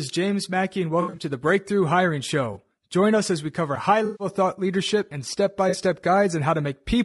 is James Mackey and welcome to the Breakthrough Hiring Show. Join us as we cover high thought leadership and step by step guides on how to make